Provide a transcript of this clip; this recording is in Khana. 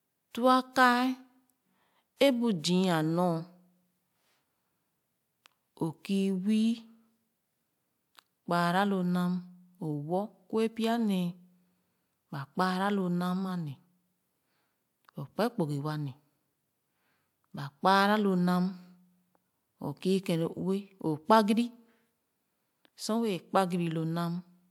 zii a nor o kii wii kpaara lo nam o woo kue pya nee ba kpaara lo nam ale o kpe kpugi wa nee ba kpaara lo nam o kii kèn lo ue o kpa-giri sor wɛɛ kpangiri lo nam.